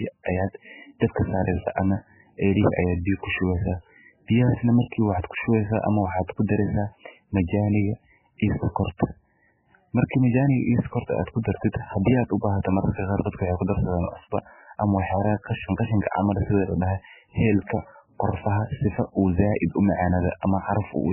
,biyaa aya dabka sareysaa ama elihi ayaa biya kushuweysaa, biyahasna waxaad kushuweysa ama kudareysaa majaniga iyo sokrtaa, marki majaniga iyo sokorta aad kudartid hadii aad ubahato mararka qar dadka wexey kudarsadhan cuusba ama wax yalahaa qashin qashinka ah camal sithii helka, qorfaha sifa said umacanado ama caraf